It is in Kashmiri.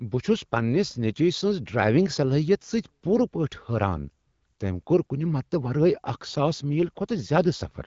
بہٕ چھس پنٛنس نیٚچوۍ سٕنٛز ڈرایونٛگ صلٲحیت سۭتۍ پورٕ پٲٹھۍ حیران تٔمۍ کوٚر کنہ مددٕ ورٲے اکھ ساس میل کھوتہٕ زیادٕ سفر